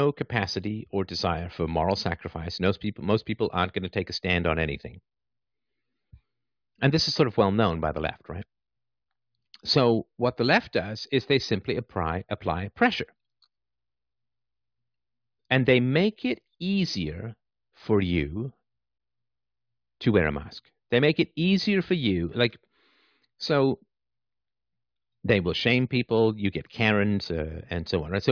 capacity or desire for moral sacrifice. Most people, most people aren't going to take a stand on anything. And this is sort of well known by the left, right? So, what the left does is they simply apply, apply pressure. And they make it easier for you to wear a mask. They make it easier for you. Like, so they will shame people. You get Karens uh, and so on. Right? So